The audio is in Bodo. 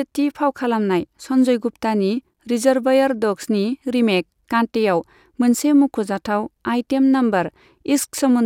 शेट्टी फाव खालामनाय सन्जय गुप्तानि 'रिजर्वायर ड'ग्स'नि रीमेक 'कांटे'आव मोनसे मुख'जाथाव आइटेम नम्बर 'इश्क